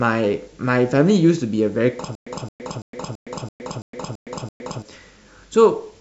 my my family used to be a very competitive so